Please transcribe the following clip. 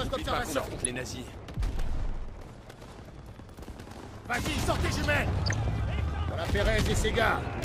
poste d'observation. contre les nazis. Vas-y, sortez jumelles Voilà Pérez et ses gars.